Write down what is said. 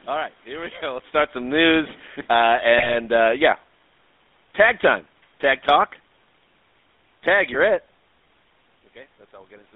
All right, here we go. Let's start some news. Uh, and uh, yeah, tag time, tag talk, tag. You're it. Okay, that's how we'll get into